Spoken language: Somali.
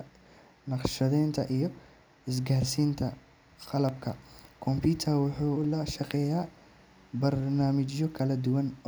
naqshadeynta, iyo isgaarsiinta. Qalabka computer wuxuu la shaqeeyaa barnaamijyo kala duwan